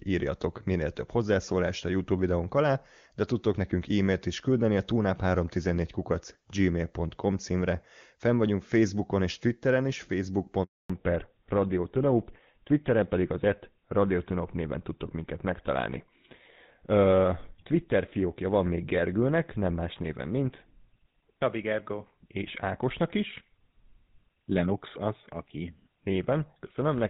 írjatok minél több hozzászólást a YouTube videónk alá, de tudtok nekünk e-mailt is küldeni a tunap 314 kukac gmail.com címre. Fenn vagyunk Facebookon és Twitteren is, facebook.com per Radio Tunaup, Twitteren pedig az et Radio Tunaup néven tudtok minket megtalálni. Ö, Twitter fiókja van még Gergőnek, nem más néven, mint... Habi Gergó. És Ákosnak is Lenox az, aki néven, köszönöm,